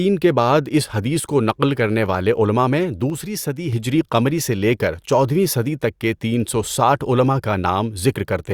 کے بعد اس حدیث کو نقل کرنے والے علماء میں دوسری صدی ہجری قمری سے لے کر چودہویں صدی تک کے تین سو ساٹھ علماء کا نام ذکر کرتے